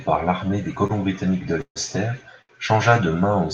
par l'armée des colons britanniques d'Ulster changea de mains